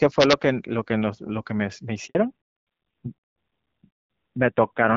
qué fue lo que, lo que, nos, lo que me me hicieron? Me tocaron